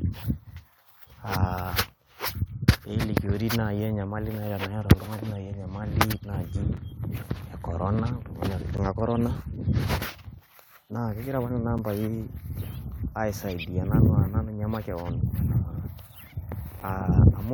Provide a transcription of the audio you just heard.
peelikiori nayii enyamali teneetaa oltung'ani nayii enyamali naji ee corona naa keigira apa nana ampaii aisaidia nanu nye makeon amuu